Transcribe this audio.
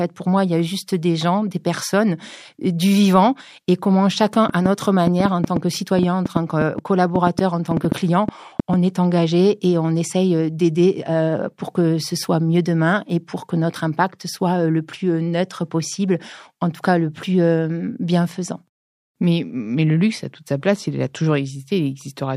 fait, pour moi, il y a juste des gens, des personnes, euh, du vivant et comment chacun, à notre manière, en tant que citoyen, en tant que collaborateur, en tant que client, on est engagé et on essaye euh, d'aider pour que ce soit mieux demain et pour que notre impact soit le plus neutre possible, en tout cas le plus bienfaisant. Mais, le luxe a toute sa place, il a toujours existé, il existera